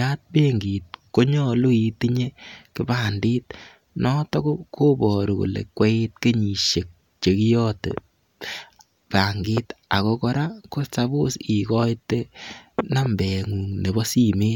iyaat benkit konyolu itinye kipandit, noto koparu kole koiit kenyisiek che kiyote bankit ako kora kocham ikoitoi nambengung nepo simet.